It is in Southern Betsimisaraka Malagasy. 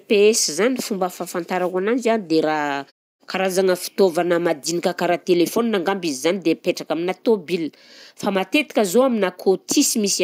GPS zany fomba fahafantarako ananzy a dia raha karazagna fitaovana madinika karaha telefaonina angamba izy zany dia mipetraka aminà tômôbila, fa matetika zao aminà cotisse misy